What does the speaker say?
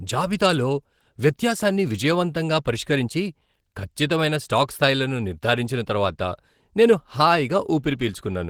జాబితాలో వ్యత్యాసాన్ని విజయవంతంగా పరిష్కరించి, ఖచ్చితమైన స్టాక్ స్థాయిలను నిర్ధారించిన తర్వాత నేను హాయిగా ఊపిరి పీల్చుకున్నాను.